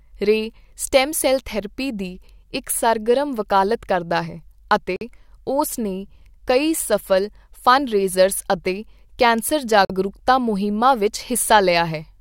ਰੇ stem cell therapy ਦੀ ਇੱਕ ਸਰਗਰਮ ਵਕਾਲਤ ਕਰਦਾ ਹੈ ਅਤੇ ਉਸਨੇ ਕਈ ਸਫ਼ਲ ਫੰਡਰੇਜ਼ਰ ਅਤੇ ਕੈਂਸਰ ਜਾਗਰੂਕਤਾ ਮੁਹਿੰਮਾਂ ਵਿੱਚ ਹਿੱਸਾ ਲਿਆ ਹੈ।